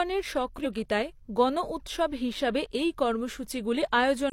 সক্রিয় সহযোগিতায় গণউৎসব হিসাবে এই কর্মসূচিগুলি আয়োজন